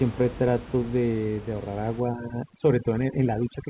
siempre trato de, de ahorrar agua, sobre todo en, el- en la ducha, que creo que es